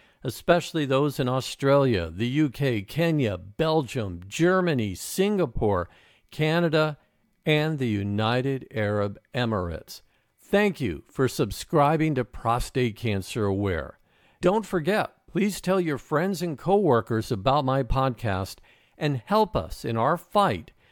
especially those in Australia, the UK, Kenya, Belgium, Germany, Singapore, Canada, and the United Arab Emirates. Thank you for subscribing to Prostate Cancer Aware. Don't forget, please tell your friends and coworkers about my podcast and help us in our fight